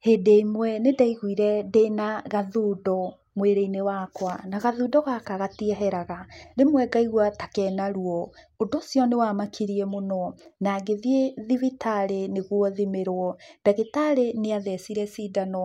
Hĩndĩ ĩmwe nĩndaiguire ndĩna gathundo mwĩrĩinĩ wakwa, na gathundo gaka gatieheraga, rĩmwe ngaigua ta kena ruo, ũndũ ũcio nĩwamakirie mũno na ngĩthiĩ thibitarĩ nĩguo thimĩrwo, ndagĩtarĩ nĩathecire cindano